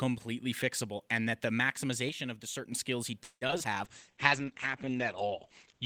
completely fixable and that the maximization of the certain skills he does have hasn't happened at all.